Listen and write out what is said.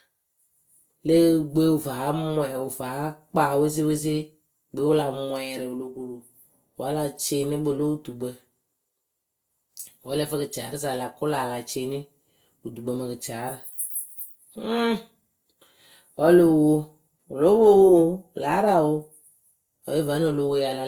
le gbɨwe wɨ faa mwɛ, wɨ faa kpaa wesewese gbɨwe wɨ la mwɛɛrɩ wɨ lo kuru wǝ́ a la cɩɩnɩ kpɨlo wɨtukpǝ, wǝ́ ǝ lǝ fɨ gɩciaarǝsa a la kʊla a la cɩɩnɩ wɨtukpǝ mɨ gɩcaarǝ, hɨɨɨɨŋ! wǝ́ o lo wo, wɨ lóo po owo oo wɨ láa raŋ oo! wǝ́ vǝ́nɨŋ o lo wo yɨ a la